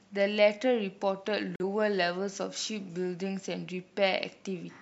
the latter reported lower levels of shipbuilding and repair activities